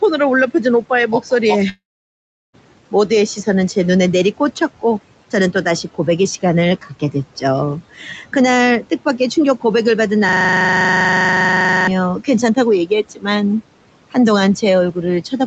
울려퍼진 오빠의 목소리에 모두의 시선은 제 눈에 내리꽂혔고 저는 또다시 고백의 시간을 갖게 됐죠. 그날 뜻밖의 충격 고백을 받은 지으며 괜찮다고 얘기했지만 한동안 제 얼굴을 쳐다보지